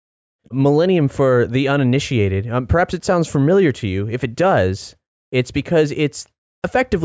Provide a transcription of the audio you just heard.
Millennium for the uninitiated. Um, perhaps it sounds familiar to you. If it does, it's because it's effectively